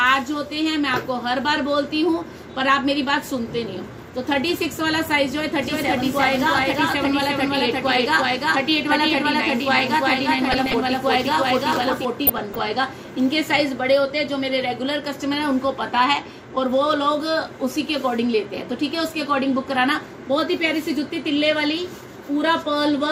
large होते हैं मैं आपको हर बार बोलती हूँ पर आप मेरी बात सुनते नहीं हो तो थर्टी सिक्स वाला साइज जो है थर्टी सेवन को आएगा थर्टी सेवन वाला थर्टी एट को आएगा थर्टी एट वाला थर्टी नाइन को आएगा थर्टी नाइन वाला फोर्टी को आएगा फोर्टी वाला फोर्टी वन को आएगा इनके साइज बड़े होते हैं जो मेरे रेगुलर कस्टमर हैं उनको पता है और वो लोग उसी के अकॉर्डिंग लेते हैं तो ठीक है उसके अकॉर्डिंग बुक कराना बहुत ही प्यारी सी जुत्ती तिल्ले वाली पूरा पर्ल